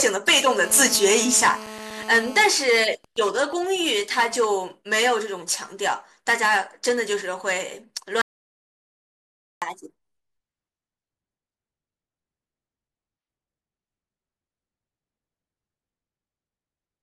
性的、被动的自觉一下，嗯，但是有的公寓它就没有这种强调。大家真的就是会乱垃圾。